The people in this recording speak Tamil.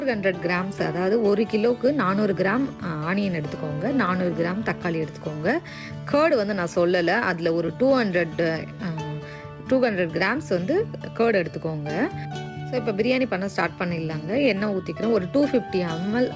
ஹண்ட்ரட் கிராம்ஸ் அதாவது ஒரு கிலோவுக்கு நானூறு கிராம் ஆனியன் எடுத்துக்கோங்க நானூறு கிராம் தக்காளி எடுத்துக்கோங்க கேர்டு வந்து நான் சொல்லலை அதில் ஒரு two hundred two hundred grams வந்து கேர்டு எடுத்துக்கோங்க ஸோ இப்போ பிரியாணி பண்ண ஸ்டார்ட் பண்ணிடலாங்க எண்ணெய் ஊற்றிக்கிறோம் ஒரு டூ ஃபிஃப்டி எம்எல்